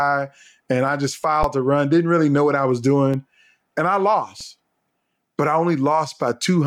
guy, and I just filed to run, didn't really know what I was doing, and I lost but I only lost by